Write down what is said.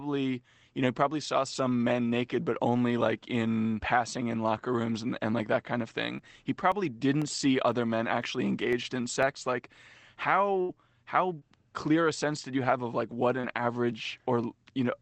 probably, you know, he probably saw some men naked, but only like in passing in locker rooms and, and like that kind of thing. He probably didn't see other men actually engaged in sex. Like how how clear a sense did you have of like what an average or you know